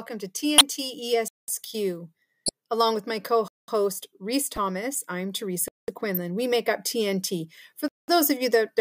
welcome to TNT ESQ. Along with my co host, Reese Thomas, I'm Teresa Quinlan. We make up TNT. For those of you that